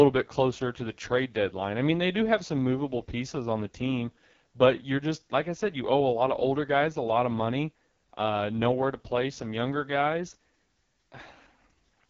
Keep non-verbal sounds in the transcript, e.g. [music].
little bit closer to the trade deadline. I mean, they do have some movable pieces on the team. But you're just like I said, you owe a lot of older guys a lot of money, uh, nowhere to play some younger guys. [sighs]